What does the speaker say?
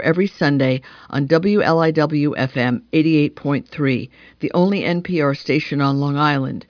every Sunday on WLIW FM 88.3, the only NPR station on Long Island,